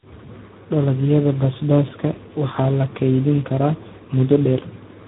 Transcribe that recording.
Dalagyada basbaaska waxaa la kaydin karaa muddo dheer.